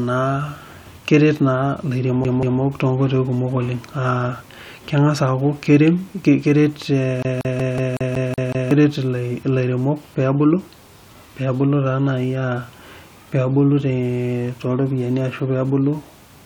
keret lairemok tonkoitoi kumok oleng kengasa aaku keret ilaremok pebulu nai pebulu toropiyani ashu pebulu